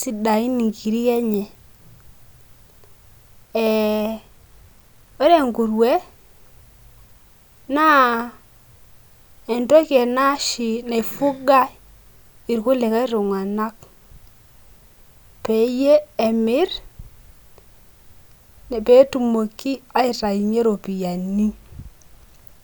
kisidai inkirik enye aa ore engurwe naa entoki ena oshi naifugha ilkulikai tung'anak, peyie emir pee etumoki aitayunyie iropiyiani,